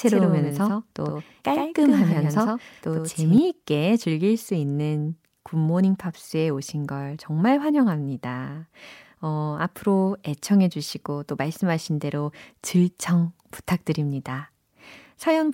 다채로우면서 또 깔끔하면서 또 재미있게 즐길 수 있는 굿모닝 팝스에 오신 걸 정말 환영합니다. 어, 앞으로 애청해 주시고 또 말씀하신 대로 질청 부탁드립니다. 사연